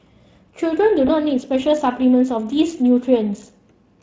children do not need special supplements of these nutrients